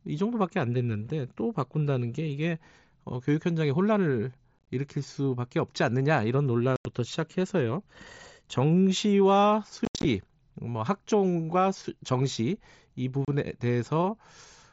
이 정도밖에 안 됐는데 또 바꾼다는 게 이게 어, 교육 현장에 혼란을 일으킬 수밖에 없지 않느냐 이런 논란부터 시작해서요. 정시와 수시, 뭐 학종과 수, 정시 이 부분에 대해서